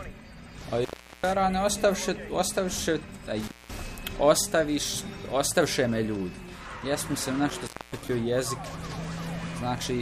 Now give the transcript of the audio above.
A rane, ostavše, ostavše, aj, ostaviš, ostavše me ljudi. Jesmo se nešto jezik, znači,